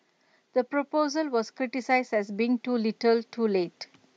the proposal was criticised as being too little too late